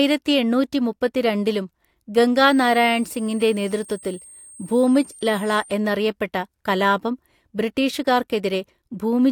ആയിരത്തിഎണ്ണൂറ്റിമുപ്പത്തിരണ്ടിലും ഗംഗാനാരായൺസിങ്ങിൻ്റെ നേതൃത്വത്തിൽ, ഭൂമിജ് ലഹള എന്നറിയപ്പെട്ട കലാപം ബ്രിട്ടീഷുകാർക്കെതിരെ